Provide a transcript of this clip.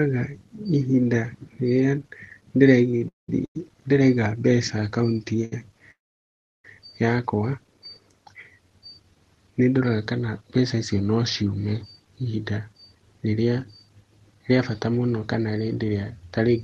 hĩndĩ ĩrĩa ndĩraiga mbeca akaunti-inĩ yakwa. Nĩndoraga kana mbeca icio nociume ihinda rĩrĩa rĩa bata mũno kana hĩndĩ ĩrĩa tarĩngĩ